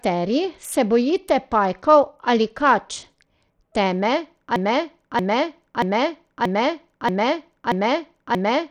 Nekateri se bojite pajkov ali kač, teme